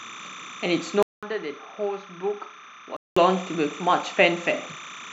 and it's no wonder that Ho's book was launched with much fanfare